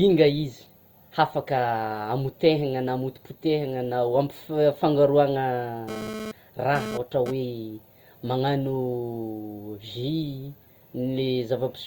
zinga izy hafaka hamotehana na hamotompotehina na hampifangaroana raha, ohatra hoe magnano jus le zava-pisotro